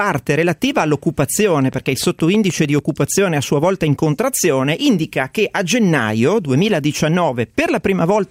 parte relativa all'occupazione, perché il sottoindice di occupazione a sua volta in contrazione, indica che a gennaio 2019, per la prima volta